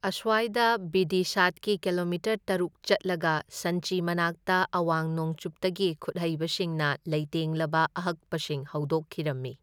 ꯑꯁ꯭ꯋꯥꯏꯗ, ꯚꯤꯗꯤꯁꯥꯗꯒꯤ kilometre truck ꯆꯠꯂꯒ ꯁꯟꯆꯤ ꯃꯅꯥꯛꯇ ꯑꯋꯥꯡ ꯅꯣꯡꯆꯨꯞꯇꯒꯤ ꯈꯨꯠꯍꯩꯕꯁꯤꯡꯅ ꯂꯩꯇꯦꯡꯂꯕ ꯑꯍꯛꯄꯁꯤꯡ ꯍꯧꯗꯣꯛꯈꯤꯔꯝꯃꯤ꯫